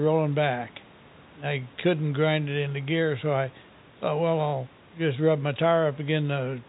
rolling back. And I couldn't grind it into gear, so I thought, well, I'll just rub my tire up against the